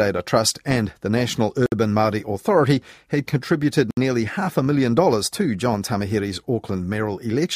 Trust and the National Urban Māori Authority had contributed nearly half a million dollars to John Tamihere's Auckland mayoral election